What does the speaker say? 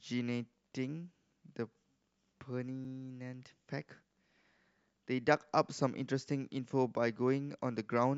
fact they dug up some interesting info by going on the ground